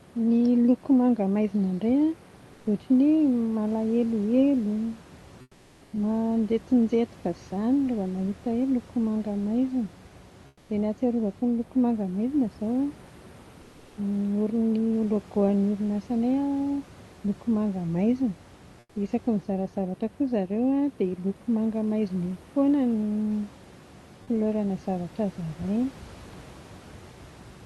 Ny loko manga maizina indray a dia ohatran'ny hoe malahelohelo, manjetonjetoka izany raha vao mahita hoe loko manga maizina, ny hatsiarovako ny loko manga maizina izao a, ny logo an'ny orinasanay a loko manga maizina dia isaky ny mizara zavatra koa zareo a dia io loko manga maizina io foana no couleur ana zavatra zarainy